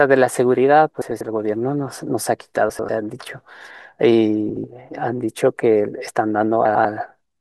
de la seguridad, pues el gobierno nos, nos ha quitado, o sea, han dicho, y han dicho que están dando a-